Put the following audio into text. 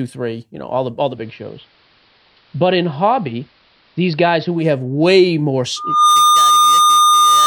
three, you know, all the all the big shows. But in hobby, these guys who we have way more s- subscribers and listeners to are all